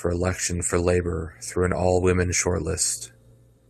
for election for Labour through an all-women shortlist.